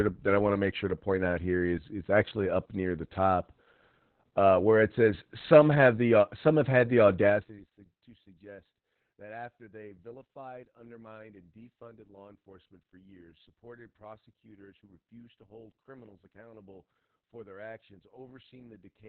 to that I want to make sure to point out here is is actually up near the top, uh, where it says some have the uh, some have had the audacity to suggest that after they vilified, undermined, and defunded law enforcement for years, supported prosecutors who refused to hold criminals accountable for their actions, overseeing the decay